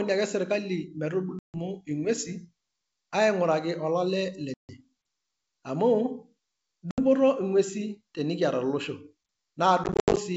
ake serkali metudumu ing'uesi aing'oraki olale lenye, amu dupoto ing'uesi tenikiata tolosho, naa dupoto sii